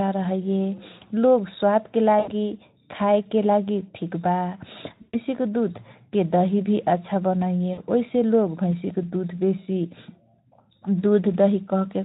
रहैये । लोग स्वादके लागि खाएके लागि ठिक बा भइसीके दुधके दही भि अच्छा बनैये ओहिसे लोग भइसीके दुध बेसी दुध दही कहके